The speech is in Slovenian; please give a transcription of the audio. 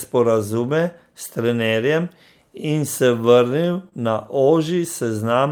nesporazume s trenerjem in se vrnil na ožji seznam